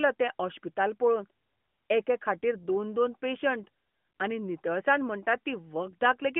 तें ओश्पिताल पळोवन. एके खाटीर दोन दोन पेशंट, आनी नितळसाण म्हणटात ती वखदाक लेगीत